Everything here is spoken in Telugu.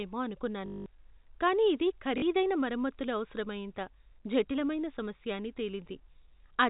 అనుకున్నాను, కానీ ఇది ఖరీదైన మరమ్మతులు అవసరమయ్యేంత జటిలమైన సమస్య అని తేలింది.